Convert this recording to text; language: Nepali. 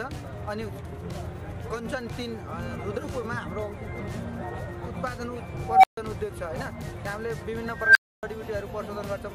छ अनि कञ्चन तिन रुद्रपुरमा हाम्रो उत्पादन उद्योग छ होइन त्यहाँ हामीले विभिन्न जडीबुटीहरू प्रशोधन गर्छौँ